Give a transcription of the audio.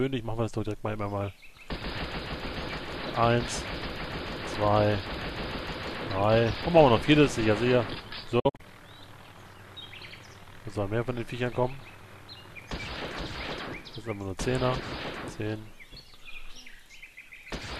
gewöhnlich. Machen wir das doch direkt mal immer mal. Eins, zwei, drei. Komm, wir noch viertes, sicher, sicher. So. Da soll mehr von den Viechern kommen. Das haben immer nur Zehner. Zehn.